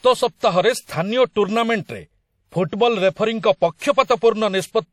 ସପ୍ତାହରେ ସ୍ଥାନୀୟ ଟୁର୍ଣ୍ଣାମେଣ୍ଟରେ ଫୁଟବଲ୍ ରେଫରୀଙ୍କ ପକ୍ଷପାତପୂର୍ଣ୍ଣ ନିଷ୍ପତ୍ତିରେ